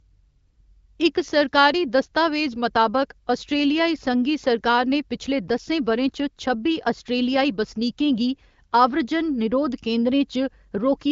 इक सरकारी दस्तावेज मताबक, आस्ट्रेलियाई संघी सरकार ने पिछले दसें ब'रें च छब्बी आस्ट्रेलियाई बसनीकें गी आव्रजन निरोध केंदरें च रोकियै